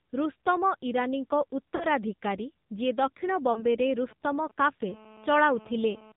ରୁସ୍ତମ ଇରାନୀଙ୍କ ଉତ୍ତରାଧିକାରୀ, ଯିଏ ଦକ୍ଷିଣ ବମ୍ବେରେ ରୁସ୍ତମ କାଫେ ଚଳାଉଥିଲେ